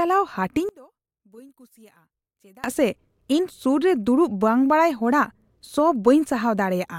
ᱪᱟᱞᱟᱣ ᱦᱟᱹᱴᱤᱧ ᱫᱚ ᱵᱟᱹᱧ ᱠᱩᱥᱤᱭᱟᱜᱼᱟ ᱪᱮᱫᱟᱜ ᱥᱮ ᱤᱧ ᱥᱩᱨ ᱨᱮ ᱫᱩᱲᱩᱵ ᱵᱟᱝ ᱵᱟᱰᱟᱭ ᱦᱚᱲᱟᱜ ᱥᱚ ᱵᱟᱧ ᱥᱟᱦᱟᱣ ᱫᱟᱲᱮᱭᱟᱜᱼᱟ